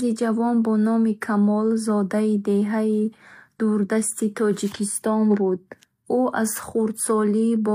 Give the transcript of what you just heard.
ҷавон бо номи Камол зодаи деҳаи дурдасти Тоҷикистон буд. Ӯ аз хурдсолӣ ба